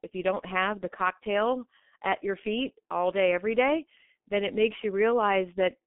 if you don't have the cocktail at your feet all day every day then it makes you realize that